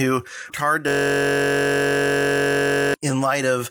who hard in light of